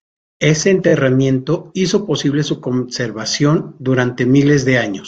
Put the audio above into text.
Ese enterramiento hizo posible su conservación durante miles de años.